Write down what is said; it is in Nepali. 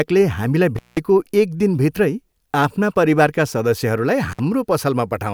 ग्राहकले हामीलाई भेटेको एक दिनभित्रै आफ्ना परिवारका सदस्यहरूलाई हाम्रो पसलमा पठाउँदा